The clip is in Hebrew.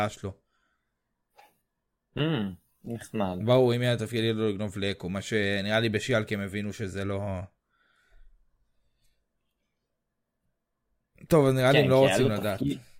שלו. Mm, נחמד. ברור אם יהיה תפקיד לא לגנוב לאקו, מה שנראה לי בשיאלק הם הבינו שזה לא. טוב, אז נראה לי כן, הם לא רוצים לדעת.